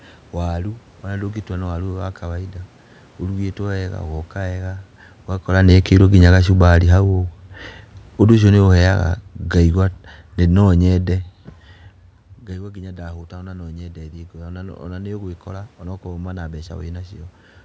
Waru ona ndũngĩtua nĩ waru ũyũ wa kawaida. Ũrugĩtwo wega ũgoka wega ũgakora nĩ wekĩrirwo nginya gacubari hau ũguo. Ũndũ ũcio nĩ ũheaga ngaigũa no nyende, ngaigua nginya ndahũta ona no nyende thiĩ kũrĩa. Ona nĩũgũĩkora korũo uma na mbeca wĩ nacio